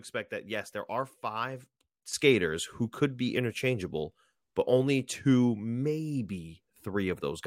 expect that yes, there are five skaters who could be interchangeable, but only two, maybe three of those